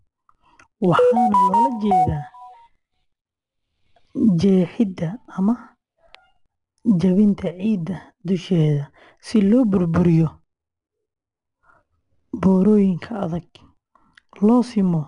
waxaana loola jeedaa jeexidda ama jabinta ciidda dusheeda si loo burburiyo burooyinka adag, loo simo